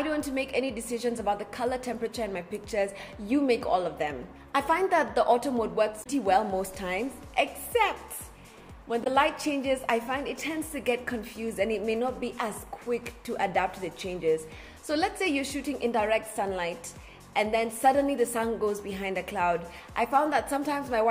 don't want to make any decisions about the color temperature in my pictures, you make all of them. I find that the auto mode works pretty well most times, except when light changes, I find it tends to get confused and it may not be as quick to adapt to the changes. So let's say you're shooting in direct sunlight and then suddenly the sun goes behind a cloud. I found that sometimes my